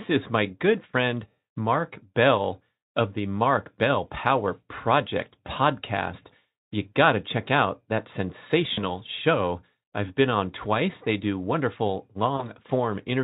is my good friend Mark Bell of the Mark Bell Power Project podcast. You got to check out that sensational show. I've been on twice. They do wonderful long form